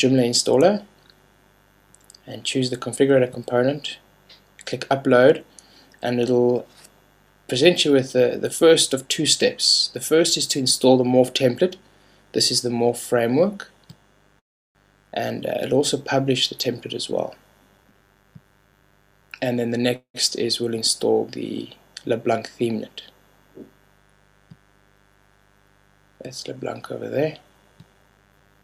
Joomla installer and choose the Configurator component, click Upload, and it'll present you with the, the first of two steps. The first is to install the Morph template. This is the Morph framework. And uh, it'll also publish the template as well and then the next is we'll install the LeBlanc themelet. That's LeBlanc over there